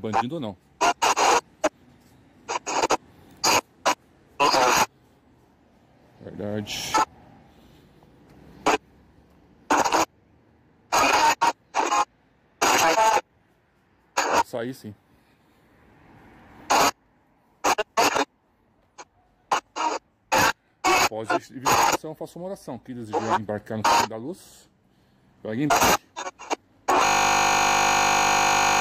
bandido ou não. Verdade. Só isso, sim. Após a eu faço uma oração. Que Deus venha embarcar no caminho da luz. Pegue